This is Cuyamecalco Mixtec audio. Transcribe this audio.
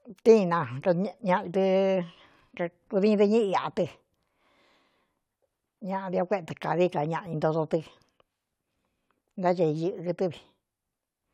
Tíin na ñaɨ kakudiin dɨ ñɨꞌi iꞌa tɨ ñaꞌadiꞌ ó kuéꞌtɨ kādií ka ñaꞌai ntodo tɨ ntácēi ɨꞌkɨ tɨ́ vi